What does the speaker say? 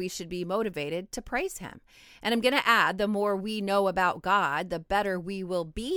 should be motivated to praise Him. And I'm going to add the more we know about God, the better we will be